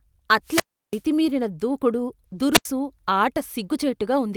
మితిమీరిన దూకుడు, దురుసు ఆట సిగ్గుచేటుగా ఉంది.